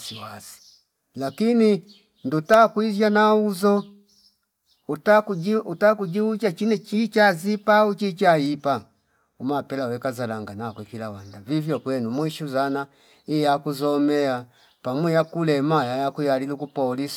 wasiwasi lakini nduta kwizsha nauzo uta kuji- uta kujiuzshe chine chichazipa au chichaipa umapela weka zalanga nakwe kila wanda vivyo kwene mushu zana iya kuzomea pamu yakulema ya- yakuya lilu kupolisi